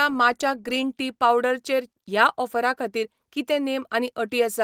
माचा green tea powder चेर ह्या ऑफरा खातीर कितें नेम आनी अटी आसा